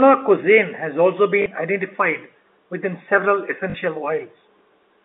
Nonacosane has also been identified within several essential oils.